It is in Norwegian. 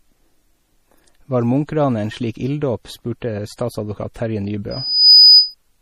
- Var Munch-ranet en slik ilddåp, spurte statsadvokat Terje Nybøe.